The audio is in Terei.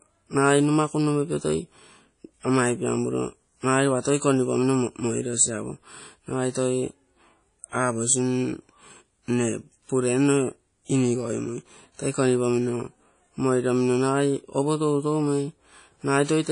nagai nomaku nno mepio toi ama ipiamuro nagai ropa toi konipomino moirosi, nagai toi aposi nne puure nno inigomui toi kompamino moiromino nagai opo toutou mei, nagai toi